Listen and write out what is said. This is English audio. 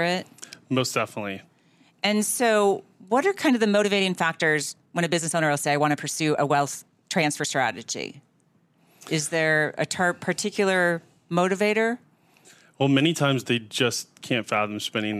Most definitely. And so, what are kind of the motivating factors when a business owner will say, I want to pursue a wealth transfer strategy? Is there a tar- particular motivator? Well, many times they just can't fathom spending